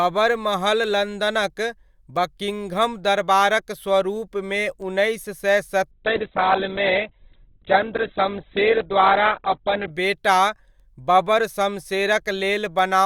बबरमहल लन्दनक बकिङघम दरबारक स्वरूपमे उन्नैस सए सत्तरि सालमे चन्द्र सम्शेर द्वारा अपन बेटा बबरशमशेरक लेल बनाओल